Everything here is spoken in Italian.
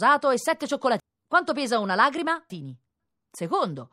usato e sette cioccolatini. Quanto pesa una lacrima? Secondo.